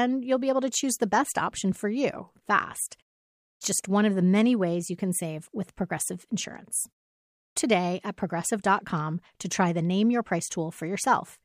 and you'll be able to choose the best option for you fast. just one of the many ways you can save with Progressive Insurance. today at progressive.com to try the Name Your Price tool for yourself